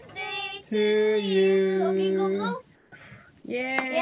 birthday to you. Okay, Yay.